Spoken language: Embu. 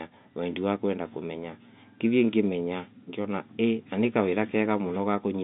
wa kwenda kumenya, ngithie ngimenya na ngiona ni kawira ga